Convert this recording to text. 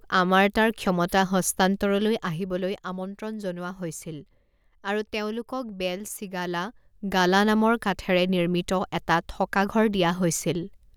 আমাৰ্তাৰ ক্ষমতা হস্তান্তৰলৈ আহিবলৈ আমন্ত্ৰণ জনোৱা হৈছিল আৰু তেওঁলোকক বেল চিগালা গালা নামৰ কাঠেৰে নিৰ্মিত এটা থকা ঘৰ দিয়া হৈছিল।